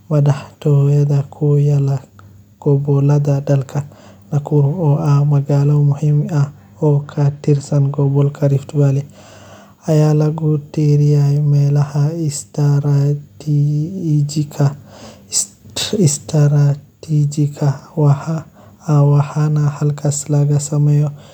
ah ilaalinta qaab-dhismeedyada muhiimka ah ee madaxtooyada iyo taageeridda howlaha